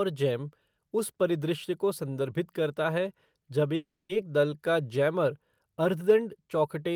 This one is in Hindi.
जैम उस परिदृश्य को संदर्भित करता है जब एक दल का जैमर अर्धदंड चौखटा